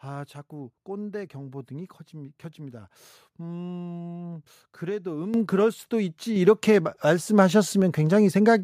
아, 자꾸 꼰대 경보등이 커집, 켜집니다. 음, 그래도 음, 그럴 수도 있지. 이렇게 말씀하셨으면 굉장히 생각이